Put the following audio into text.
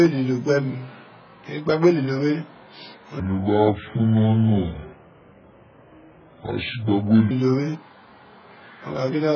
elilo gbe mi tari igbagba elilo gbemi tari igbagba elilo we ono gbia fun ino no, mo ka ghidi